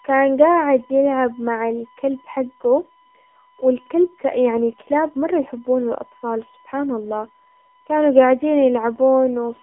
كان قاعد يلعب مع الكلب حقه، والكلب يعني الكلاب مرة يحبون الاطفال سبحان الله، كانوا قاعدين يلعبون